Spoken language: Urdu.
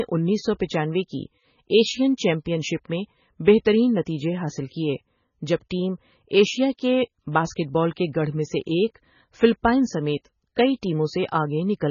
انیس سو پچانوے کی ایشین چیمپئن شپ میں بہترین نتیجے حاصل کیے، جب ٹیم ایشیا کے باسکٹ بال کے گڑھ میں سے ایک، فلپائن سمیت کئی ٹیموں سے آگے نکل